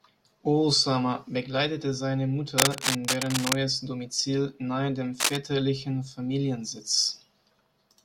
Osama begleitete seine Mutter in deren neues Domizil nahe dem väterlichen Familiensitz.